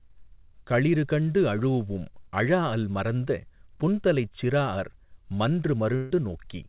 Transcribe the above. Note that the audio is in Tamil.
களிறுகண்டு அழூஉம் அழாஅல் மறந்த புன்தலைச் சிறாஅர் மன்றுமருண்டு நோக்கி